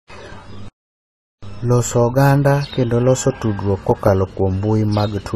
Loso oganda kendo loso tudruok kokalo kuom mbui mag